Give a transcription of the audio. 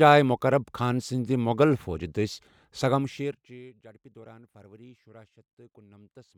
آیہ مقرب خان سٕندِ مُغل فوجہِ دٕسۍ سنگمیشورچہِ جھڈپہِ دوران فروری شُراہ شیتھ تہٕ کنُنَمنتھ تھس